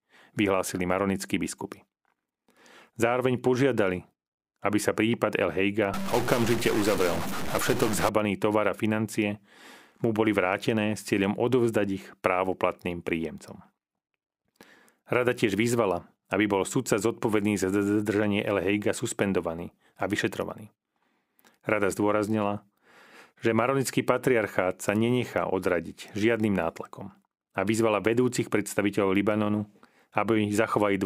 vyhlásili maronickí biskupy. Zároveň požiadali, aby sa prípad El Heiga okamžite uzavrel a všetok zhabaný tovar a financie mu boli vrátené s cieľom odovzdať ich právoplatným príjemcom. Rada tiež vyzvala, aby bol sudca zodpovedný za zadržanie Heiga suspendovaný a vyšetrovaný. Rada zdôraznila, že maronický patriarchát sa nenechá odradiť žiadnym nátlakom a vyzvala vedúcich predstaviteľov Libanonu, aby zachovali